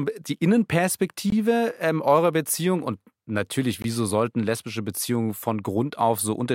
die Innenperspektive ähm, eurer Beziehung und natürlich, wieso sollten lesbische Beziehungen von Grund auf so